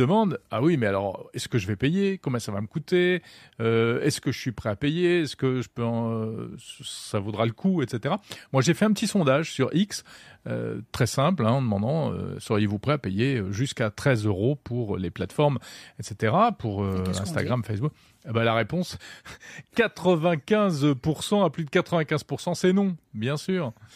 demandent ah oui mais alors est-ce que je vais payer Comment ça va me coûter euh, Est-ce que je suis prêt à payer Est-ce que je peux euh, ça vaudra le coup etc. Moi j'ai fait un petit sondage sur X euh, très simple hein, en demandant seriez-vous prêt à payer jusqu'à 13 euros pour les plateformes etc pour Instagram Facebook. Eh ben, la réponse 95% à plus de 95% c'est non bien sûr